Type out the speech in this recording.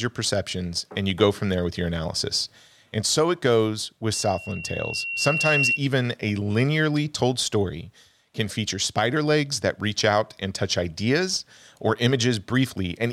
your perceptions, and you go from there with your analysis. And so it goes with Southland Tales. Sometimes even a linearly told story can feature spider legs that reach out and touch ideas or images briefly, and